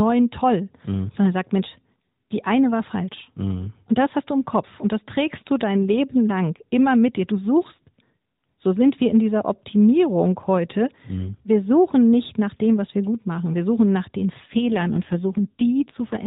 neun toll, mhm. sondern er sagt, Mensch, die eine war falsch. Mhm. Und das hast du im Kopf und das trägst du dein Leben lang immer mit dir. Du suchst, so sind wir in dieser Optimierung heute. Mhm. Wir suchen nicht nach dem, was wir gut machen. Wir suchen nach den Fehlern und versuchen, die zu